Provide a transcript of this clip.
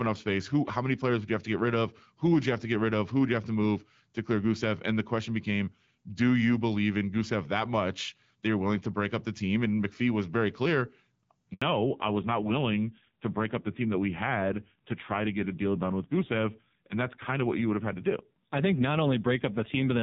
enough space. Who, how many players would you have to get rid of? Who would you have to get rid of? Who would you have to move to clear Gusev? And the question became, do you believe in Gusev that much that you're willing to break up the team? And McPhee was very clear no, I was not willing to break up the team that we had to try to get a deal done with Gusev. And that's kind of what you would have had to do. I think not only break up the team, but then